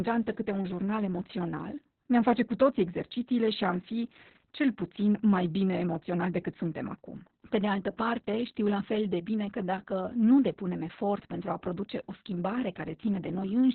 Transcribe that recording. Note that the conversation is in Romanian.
geantă câte un jurnal emoțional, ne-am face cu toți exercițiile și am fi cel puțin mai bine emoțional decât suntem acum. Pe de altă parte, știu la fel de bine că dacă nu depunem efort pentru a produce o schimbare care ține de noi